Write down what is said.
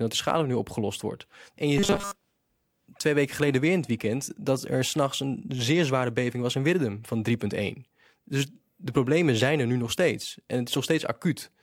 en dat de schade nu opgelost wordt. En je zag twee weken geleden weer in het weekend dat er s'nachts een zeer zware beving was in Wirdum van 3.1. Dus de problemen zijn er nu nog steeds. En het is nog steeds acuut.